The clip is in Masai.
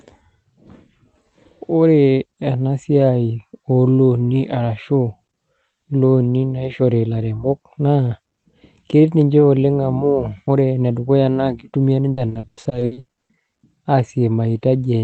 Ore enasiai oloni arashu loni naishori laremok, naa, keret ninche oleng amu, ore enedukuya naa kitumia ninche nena pisai asie mahitaji